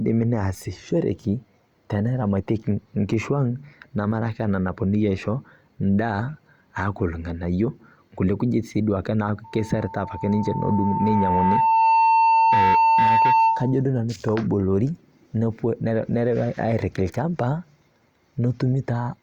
keidimi neasishore teneramatieki nkishu ang' nemara ake ena napwonunui aisho endaa aaku ilng'anayiok, nkulie kujit duake naa keiserita ake ninche ninyang'uni. Neeku kajo duo nanu peeboloori nerewi airriki olchamba netumi taa,